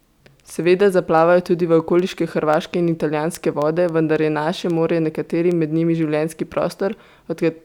Seveda zaplavajo tudi v okoliške hrvaške in italijanske vode, vendar je naše morje nekaterim med njimi življenjski prostor, od